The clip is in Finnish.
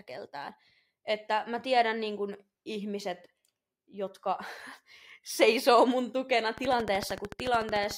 keltään. Että mä tiedän niin kun ihmiset, jotka seisoo mun tukena tilanteessa kuin tilanteessa.